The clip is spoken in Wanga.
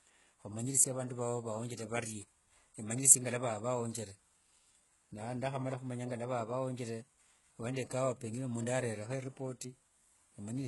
omqnyirisie vandu vao vawonjere varie. Emanyirishe ngalava vawonjere. Na ndakhama khumanya ngalava vawonjere, khuenda ikawa pengine mundu arere iripoti, emanyirishie